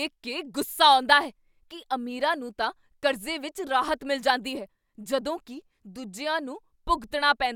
ਕੇ ਗੁੱਸਾ ਆਉਂਦਾ ਹੈ ਕੀ ਅਮੀਰਾਂ ਨੂੰ ਤਾਂ ਕਰਜ਼ੇ ਵਿੱਚ ਰਾਹਤ ਮਿਲ ਜਾਂਦੀ ਹੈ ਜਦੋਂ ਕੀ ਦੂਜਿਆਂ ਨੂੰ ਭੁਗਤਣਾ